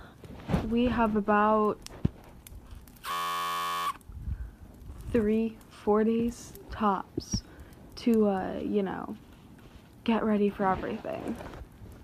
We have about three, four days tops to, uh, you know, get ready for everything.